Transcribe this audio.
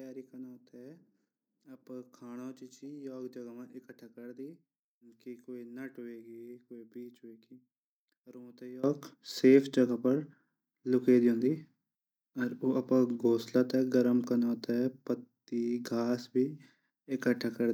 कनो थै। अपडू खाणू थै इक्ट्ठा करदन। क्वी नट ह्वगे क्वी बीज ह्वगे ऊ थै सेव जगह पर लूके दिंदन। और ऊ अपड घोसला थै गरम कनो थै। पती घास भी इकठा करदिन।